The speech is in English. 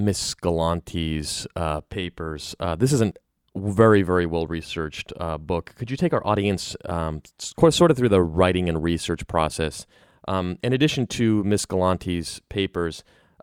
Miss Galanti's uh, papers. Uh, this is a very, very well researched uh, book. Could you take our audience um, sort of through the writing and research process? Um, in addition to Miss Galanti's papers,